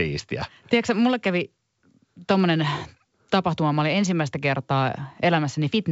siistiä. Tiedätkö, mulle kävi tuommoinen tapahtuma. Mä olin ensimmäistä kertaa elämässäni